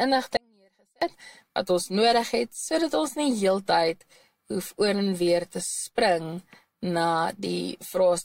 inligting wat ons nodig het sodat ons nie heeltyd hoef oor en weer te spring na die vraestel